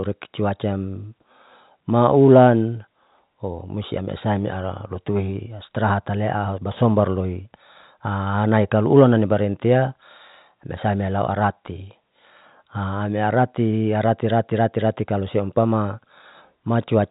kaloreki cuacaam maulanpo musti amiasaini larotue istirahat aleabasombar loi, naikalo ulan nibarentia biasame lau arati amiarati arati rati rati kalo siumpama macuaca